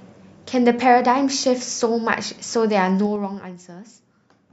can the paradigm shift so much so there are no wrong answers